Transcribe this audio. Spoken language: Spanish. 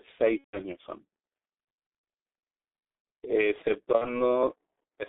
seis años son. Exceptuando,